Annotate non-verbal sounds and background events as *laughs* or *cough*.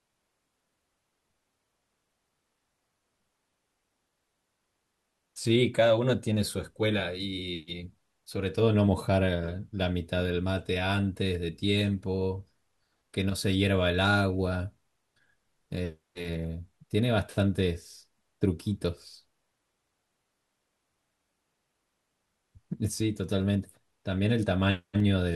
Sí, cada uno tiene su escuela y sobre todo no mojar eh, la mitad del mate antes de tiempo, que no se hierva el agua. eh, eh, tiene bastantes truquitos. *laughs* Sí, totalmente. También el tamaño